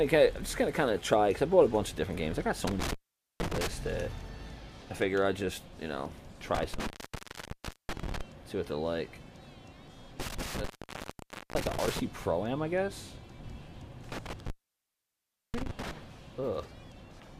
get. I'm just gonna kind of try because I bought a bunch of different games. I got so list that I figure I just you know try see what they like. RC Pro Am, I guess, Ugh.